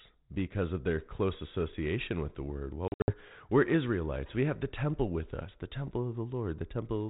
because of their close association with the word. Well, we're we're Israelites. We have the temple with us, the temple of the Lord, the temple of